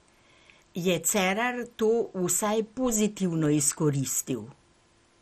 Je Cerar to vsaj pozitivno izkoristil?